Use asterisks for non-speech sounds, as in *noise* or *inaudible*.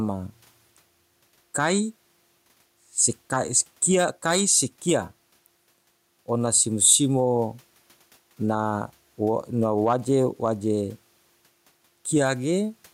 tama kai se *hesitation* kai se kia, ona simo-simo na *hesitation* waje kia ge